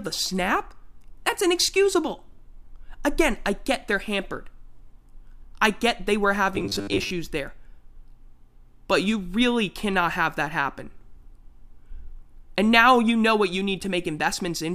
the snap, that's inexcusable. Again, I get they're hampered. I get they were having some issues there. But you really cannot have that happen. And now you know what you need to make investments in